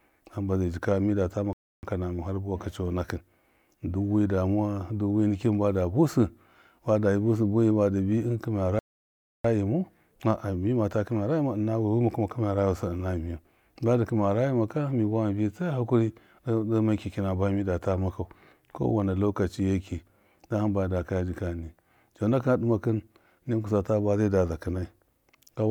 Hamba zai jika midata maka nama har buwa kṫ har cɔnakṫn duwi damuwa duwi nikin bada busi bada bi busi buwai bada bi kɨmaya rajinɔu, a- a mimata kiya ragima ɨna wiyu tɨma ku maya rajiwasɨ ina miyu badɨ kṫɨyɨma kami buwa mibi tsaya hakuri de makaki nama ba midata dim aka kɔwena lɔkaciye kidan hamba da kaja jika ni cɔnakṫn a dɨmakɨn ne muku nai muku sata baze daza kɨnai, ka